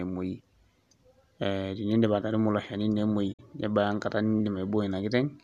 emuoi, tenidip ataremoki ilo Shani naa eton emuoi kebaa erishata nidim aiboo Ina kiteng